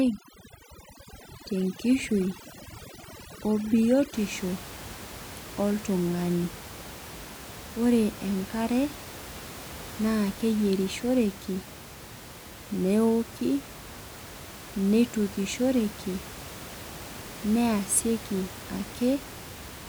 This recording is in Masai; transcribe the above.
te nkishui oo biotisho oo ltung'ani. Ore enkare naa keyiorishoreki neoki netukishoreki neyasieki ake